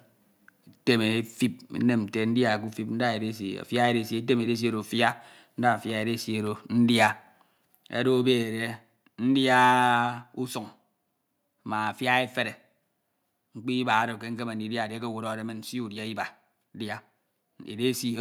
etem e etip enem nte ndia e k'utip nda edesi. afa edesi etem edsei oro afia. nda afia edesi oro ndia. oro rbede. ndia usun ma afia efere mkpo iba oro ke nkeme ndidia edieke owu odohode min nsi udia iba ndia edesi